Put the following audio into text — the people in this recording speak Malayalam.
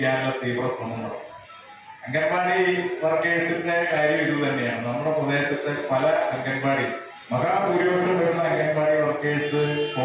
തീവ്ര ശ്രമം നടത്തും അംഗൻവാടി വർക്കേഴ്സിന്റെ കാര്യം ഇത് തന്നെയാണ് നമ്മുടെ പ്രദേശത്തെ പല അംഗൻവാടി മഹാഭൂരിപക്ഷം വരുന്ന അംഗൻവാടി വർക്കേഴ്സ്